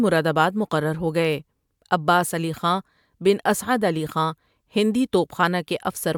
مرادآباد مقرر ہو گئے عباس علی خاں بن اسعد علی خاں ہندی توپ خانہ کے افسر